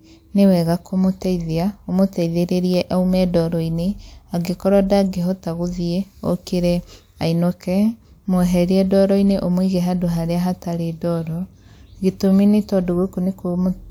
nĩ wega kũmũteithia, ũmũteithĩrĩrie aume ndoroinĩ, angĩkorwo ndangĩhota guthiĩ, okĩre ainũke, mweherie ndoroinĩ ũmũige handũ haria hatarĩ ndoro, gĩtumi nĩ tondũ gũkũ nĩku